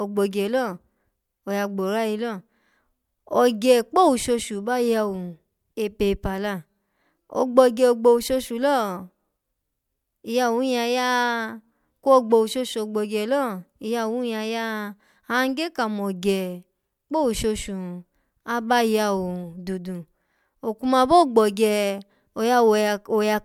gbogye lo, oya gborayi lo ogyo kpowushoshu ba yawu epepa la ogbogye ogbo owushoshu lo iyawu hin ya ya? Kwo gbogye ogbowushoshu lo, iyawu hun ya ya? An gye kamo ogye kpo owushoshu aba yawu dudu okuma bo gbogye oya woya-oya